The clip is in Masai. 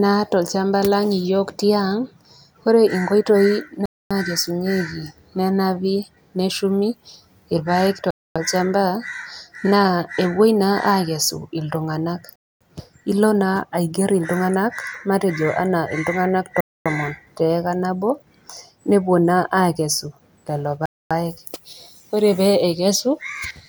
naa tolchamba lang iyook tiang, ore inkoitoi nakesunyieki, nenapi, neshumi ilpaek tolchamba, naa ewoi naa akesu iltung'ana. Ilo naa aiger iltung'ana, matejo iltung'ana tomon pee ewuo naa akesu lelo paek. Ore pee ekesu,